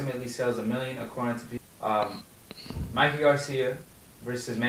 sells a million according to Um, Mikey Garcia versus